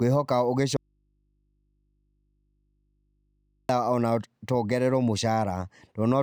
Ngwihoka ũgicoka Nigetha ona tuongererwo mũcara to